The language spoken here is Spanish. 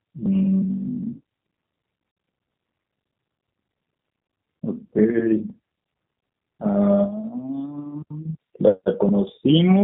mm, ok. Ah, la conocimos.